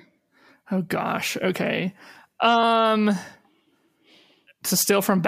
Oh, gosh. Okay. Um, to steal from